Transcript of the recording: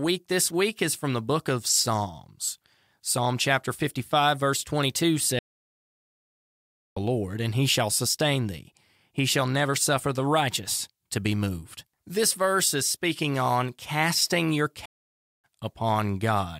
week this week is from the book of Psalms. Psalm chapter 55, verse 22 says, the Lord, and he shall sustain thee. He shall never suffer the righteous to be moved. This verse is speaking on casting your upon God.